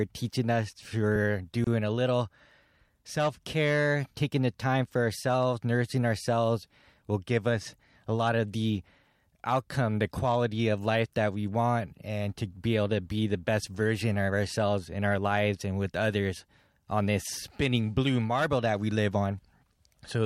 teaching us for doing a little self care, taking the time for ourselves, nursing ourselves will give us a lot of the outcome, the quality of life that we want, and to be able to be the best version of ourselves in our lives and with others on this spinning blue marble that we live on. So